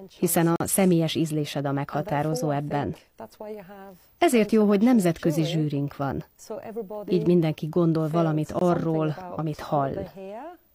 Hiszen a személyes ízlésed a meghatározó ebben. Ezért jó, hogy nemzetközi zsűrink van. Így mindenki gondol valamit arról, amit hall.